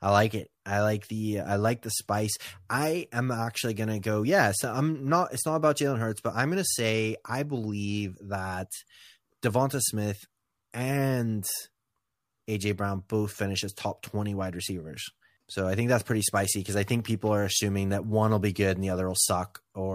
I like it. I like the I like the spice. I am actually gonna go. Yeah, so I'm not. It's not about Jalen Hurts, but I'm gonna say I believe that Devonta Smith and AJ Brown both finish as top twenty wide receivers. So I think that's pretty spicy because I think people are assuming that one will be good and the other will suck or